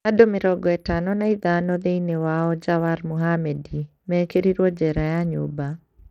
"Andũ mirongo ĩtano na ithano thĩini wao Jawar Mohammed mekerirwo jera ya nyũmba.